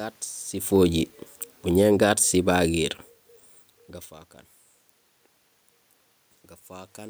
gaat sfojiir, guñéén gaat sibagiir, gafakaan, gafakaan